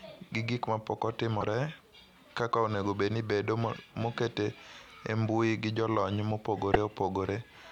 gi gik mapok otimore kaka onego obed ni bedo kaka oket e mbui gi jolony mopogore opogore.